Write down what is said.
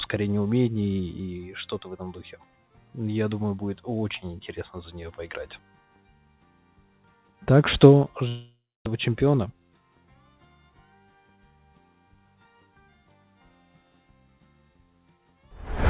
ускорение умений и что-то в этом духе. Я думаю, будет очень интересно за нее поиграть. Так что этого чемпиона.